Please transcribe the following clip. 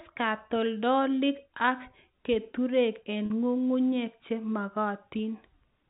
katoltolik ak keturek eng' ngungnyek che magatin